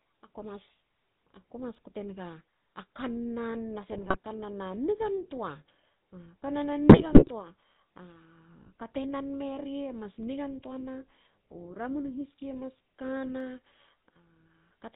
ako mas- ako mas ktenga a kannan nas enga kannan a nigantoa. A kate nan meri e mas nigantoana. u ramun u hiski emas kana. aka